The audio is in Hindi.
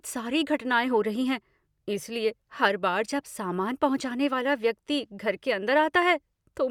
सारी घटनाएँ हो रही हैं, इसलिए हर बार जब सामान पहुंचाने वाला व्यक्ति घर के अंदर आता है तो